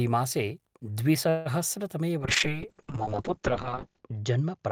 मासे द्विसहस्रतमे वर्षे मम पुत्रः जन्म